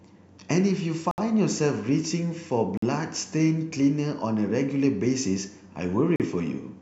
and if you find yourself reaching for bloodstain cleaner on a regular basis I worry for you